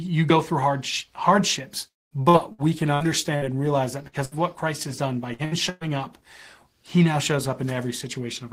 you go through hard hardships, but we can understand and realize that because of what Christ has done by him showing up, he now shows up in every situation of